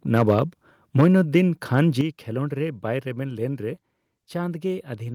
ᱱᱚᱵᱟᱵᱽ ᱢᱩᱭᱱᱩᱫᱽᱫᱤᱱ ᱠᱷᱟᱱᱡᱤ ᱠᱷᱮᱞᱳᱰ ᱨᱮ ᱵᱟᱭ ᱨᱮᱵᱮᱱ ᱞᱮᱱᱨᱮ ᱪᱟᱸᱫᱽᱜᱮ